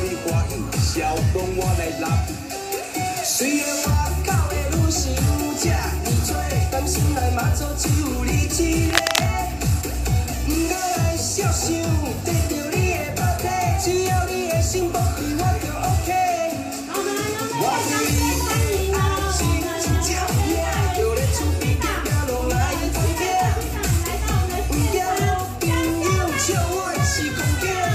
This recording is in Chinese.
你欢喜，骚动我来揽。虽然我卡。